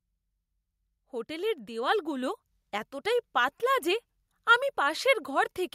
হোটেলের দেওয়ালগুলো এতটাই পাতলা যে আমি পাশের ঘর থেকে